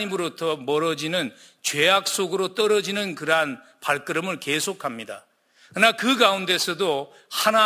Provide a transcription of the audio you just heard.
하나님으로부터 멀어지는 죄악 속으로 떨어지는 그러한 발걸음을 계속합니다. 그러나 그 가운데서도